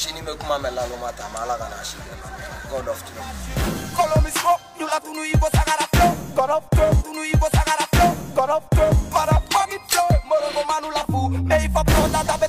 sini bɛ kuma mɛn laloma ta ma ala ka și de la god of la tu nu i sa gara flow god of tro para pagi flow o manu la Mei fapo dada